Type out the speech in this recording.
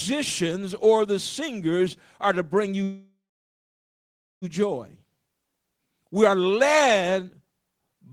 musicians or the singers are to bring you joy. We are led